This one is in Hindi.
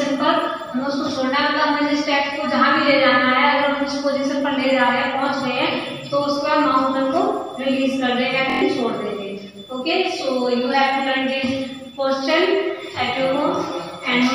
पर हमें उसको छोड़ना है मतलब हमें जिस टैक्स को जहाँ भी ले जाना है अगर हम उस पोजिशन पर ले जा रहे हैं पहुँच रहे हैं तो उसके बाद माउस में को रिलीज कर देंगे यानी कि छोड़ देंगे okay so you have to learn this question